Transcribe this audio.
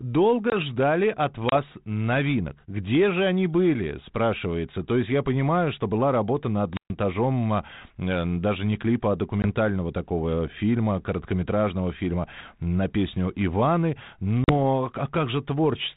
долго ждали от вас новинок. Где же они были, спрашивается. То есть я понимаю, что была работа над монтажом э, даже не клипа, а документального такого фильма, короткометражного фильма на песню Иваны. Но а как же творчество?